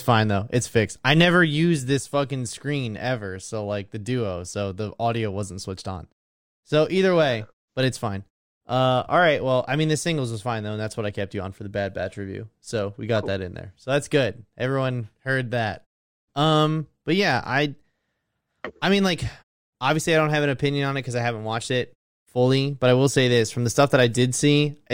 fine though. It's fixed. I never used this fucking screen ever. So like the duo, so the audio wasn't switched on. So either way, but it's fine. Uh, all right. Well, I mean, the singles was fine though, and that's what I kept you on for the Bad Batch review. So we got Cool. that in there. So that's good. Everyone heard that. Um, but yeah, I I mean like obviously I don't have an opinion on it cuz I haven't watched it fully, but I will say this from the stuff that I did see, it